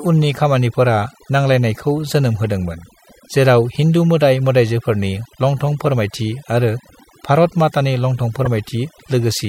उननि खामानिफोरा नांलायलायनायखौ जोनोम होदोंमोन, जेराव हिन्दु मोदाय-मोदायजोफोरनि लंथं फोमायथि आरो भारत मातानि लंथं फोरमायथि लोगोसेयै